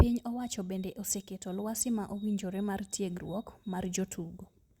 Piny owacho bende oseketo lwasi ma owinjore mar tiegruok mar jo tugo.